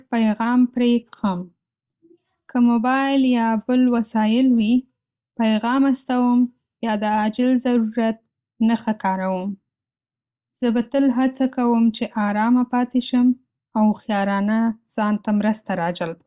پیغام پرې کښم. که موبایل یا بل وسایل وي، پیغام استوم یا د عاجل ضرورت نښه کاروم. زه به تل هڅه کوم چې آرامه پاتې شم، او هوښیارانه ځان ته مرسته راجلب